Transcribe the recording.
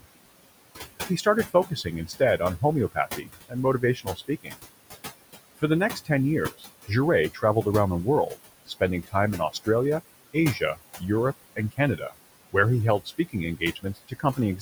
He started focusing instead on homeopathy and motivational speaking. For the next 10 years, Jouret traveled around the world, spending time in Australia, Asia, Europe, and Canada, where he held speaking engagements to company